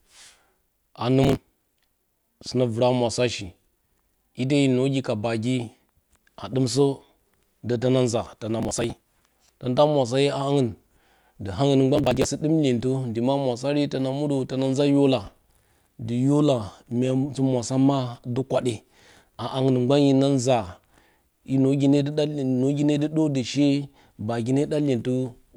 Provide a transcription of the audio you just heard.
a numun sɨnə vɨro mwasashi ite ya nogi ka baagi a ɗumsə də tɨno nza tona mwasari tən ta mwasari a hangu ɗ0 hangn gban bagi a sɨ dɨm iyentə ndɨ ma murasari tona mudə tona nza yola ndɨ yola dɨ mya muoza ma ɗɨ kwade a hangu gban in ma hye noogi nedɨ noogi nedɨ dondə she bagi ne ɗa iyentə